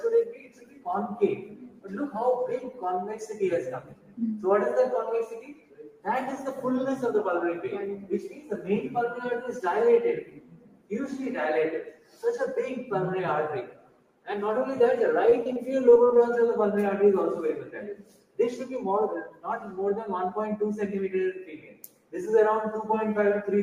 should it be? It should be concave. But look how big convexity has come. So what is that convexity? That is the fullness of the pulmonary vein, which means the main pulmonary artery is dilated, hugely dilated. Such a big pulmonary artery. And not only that, the right inferior lower branch of the pulmonary artery is also very much dilated. This should be more than, not more than 1.2 centimeter in female. This is around 2.5 to 3